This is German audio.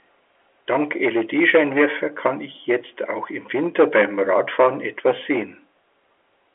Dank LED-Scheinwerfer kann ich jetzt auch im Winter beim Radfahren etwas sehen.